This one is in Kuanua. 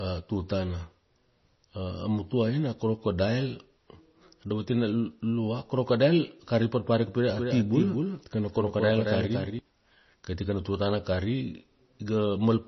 a tutana. A mutuaina a crocodile, dovotina lu- lua a crocodile, crocodile a kari parparika, ati bula, tikana crocodile a kari, kai tikana tutana a kari, iga, mal